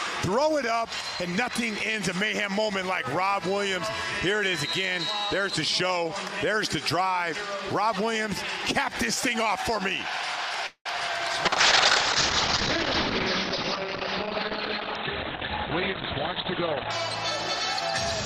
throw it up, and nothing ends a mayhem moment like Rob Williams. Here it is again. There's the show. There's the drive. Rob Williams, cap this thing off for me. Williams wants to go.